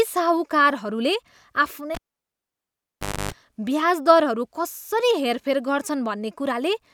साहूकारहरूले आफ्नै ब्याज दरहरू कसरी हेरफेर गर्छन् भन्ने कुराले